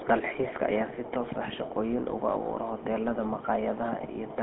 Dalxiiska ayaa si toos ah shaqooyin uga abuura hoteelada, maqaayadaha iyo